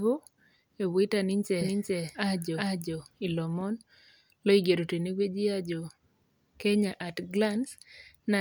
epuoita ninche aajo ilomon loigero tenewueji aajo kenya at glance